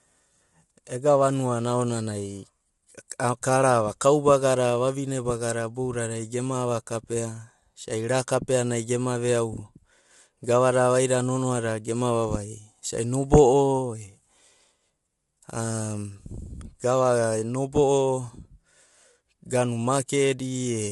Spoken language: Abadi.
ega vanuene aonanai, ka ra’va kau baga da vavine baga da bouda gema ava kapea isai ra kapea nai gema ve’au gava vaida nonoa dada gema vavai. Isai nobo’o e nobo’o, makedi e